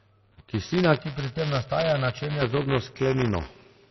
Kislina, ki pri tem nastaja, načenja zobno sklenino.